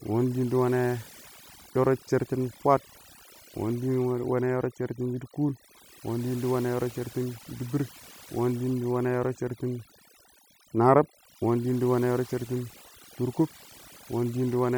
wɔɔ wɔna yɔrɛb shɛrtɪn dɪ fwaəd wɔɔn wanɛ yɔrɔb shɛrtɪn yiɪdɪkʊn wɔɔn wəntɔ yɔrɔb shɛrtɪn dɪ yɪ dɪbɪr wɔɔn dɪn shɛrtɪn dɪɪ wɔn yɔrɔbbɛ wɔɔm dɪɪn shɛrtɪn dɪ wanɛ yɔrʊb dɪ tʊrkʊb wɔɔn dɪn